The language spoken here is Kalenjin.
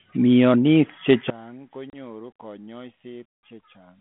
Mionik chechang' konyoruu kanyoiseet chechang'